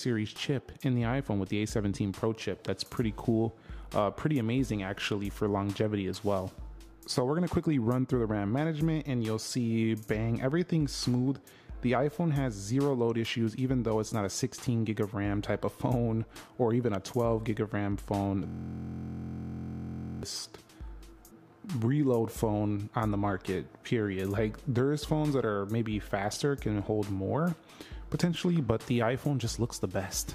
series chip in the iPhone with the A17 Pro chip. That's pretty cool, uh, pretty amazing actually for longevity as well. So we're gonna quickly run through the RAM management and you'll see bang, everything's smooth. The iPhone has zero load issues, even though it's not a 16 gig of RAM type of phone or even a 12 gig of RAM phone. smoothest reload phone on the market, period. Like, there's phones that are maybe faster, can hold more potentially, but the iPhone just looks the best.